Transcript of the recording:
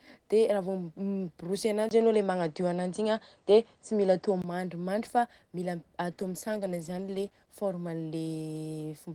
miborosy a ananjy anô le magnadio ananjy igny dia tsy mila atô mandrimandry fa atô mitsangana zany le forme an'ilay fomba